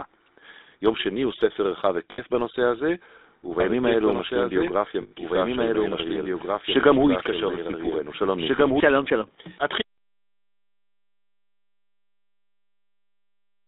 יום שני הוא ספר רחב היקף בנושא הזה, ובימים האלה הוא משלים ביוגרפיה מקיפה של מאיר אריאל, שגם הוא התקשר לסיפורנו. שלום ניסים. שלום, שלום. אתחיל